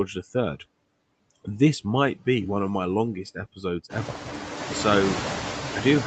III. This might be one of my longest episodes ever. So I do